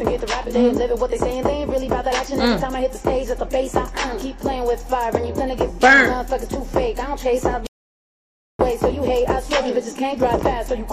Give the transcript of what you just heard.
and get the rapper. They ain't living what they saying. They ain't really about that action. Mm. Every time I hit the stage at the bass, I earn. Keep playing with fire and you gonna get burned. Motherfuckers too fake. I don't chase, I way, so you hate. I swear you bitches can't drive fast, so you